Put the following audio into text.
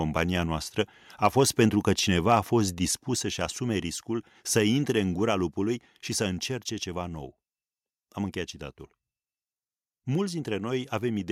compania noastră, a fost pentru că cineva a fost dispus să-și asume riscul să intre în gura lupului și să încerce ceva nou. Am încheiat citatul. Mulți dintre noi avem idei